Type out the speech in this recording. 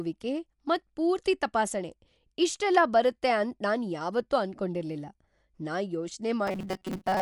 ತಿರ್ಗುವಿಕೆ ಮತ್ ಪೂರ್ತಿ ತಪಾಸಣೆ ಇಷ್ಟೆಲ್ಲಾ ಬರುತ್ತೆ ಅಂತ ನಾನ್ ಯಾವತ್ತೂ ಅನ್ಕೊಂಡಿರಲ್ಲಿಲ್ ನಾ ಯೋಚನೆ ಮಾಡಿದ್ದಕ್ಕಿಂತ